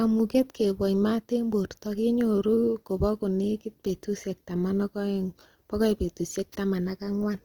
Kamuget keboi maat en borto kenyoru kobo konekit betusiek taman ak oeng bokoi betusiek taman ak Angwan.